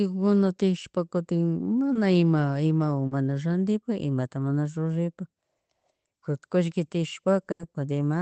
mana tiyashpaka, kutin mana ima, imawan mana randipuy imata mana rurapuk kutin kullki tiyuashpaka kutin